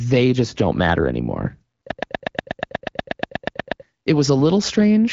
they just don't matter anymore it was a little strange